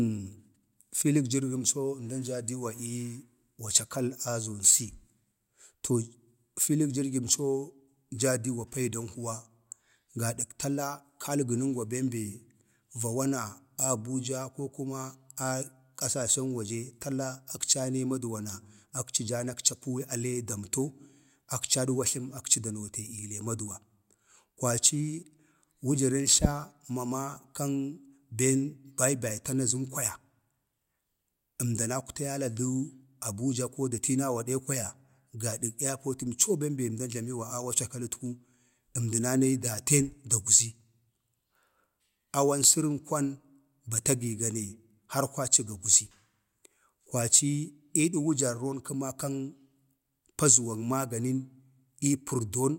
﻿filik jərgəm coo əmdan jaa diwa ii wacakal, a zon c, to filik jirgim coo jaa diwa paidan huwa gadak tala kalgənəngwa bee bee va wana a abuja, ko kuma a kasashen waje tala a akci anayii maduwa na, akci jaa na akci a puwii a lee damto, akci a dwatləm akci da noo te ii le ii maduwa. kwaci wujərəm tlaa mama kan ben baibaitan azəm kwaya əndan akwtalaya duu abuja ko də tiinau gada kwaya, airpotəmco bem be əmdan jlawiwa awaca kalətku, əmdan anayi daten dagwzi, awan sərən - kwan bata gi ga ne har kwaci gagwzi, kwaci ii də wujə raron kəma kan pazuwan maganin ii pərdon